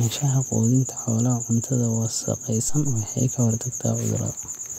fogaanshaha quudinta xoolaha cuntada wasakhaysan waxay ka hortagtaa cudurrada.